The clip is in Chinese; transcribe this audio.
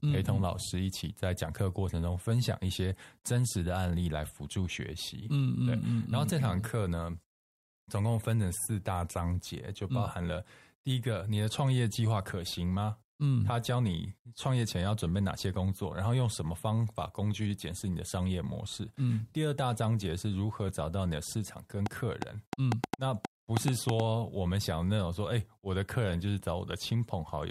陪同老师一起在讲课过程中分享一些真实的案例来辅助学习，嗯嗯，对，然后这堂课呢，总共分成四大章节，就包含了第一个，你的创业计划可行吗？嗯，他教你创业前要准备哪些工作，然后用什么方法工具去检视你的商业模式，嗯，第二大章节是如何找到你的市场跟客人，嗯，那。不是说我们想那种说，哎，我的客人就是找我的亲朋好